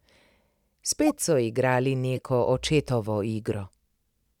Spet so igrali neko očetovo igro.